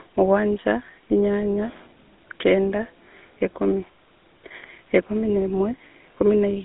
mugwanja. inyanya, kenda, ikumi, ikumi na imwe, ikumi na